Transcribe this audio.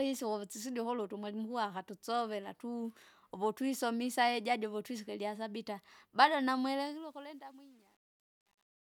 Kuise uvusisidi ukulutu umwarimu mkuu akatsovela tuu, uvutwisomise saiji adi uvutwisike lyasaba ita, bado namwelekire ukulinda mwinyasi tutie aisajisaji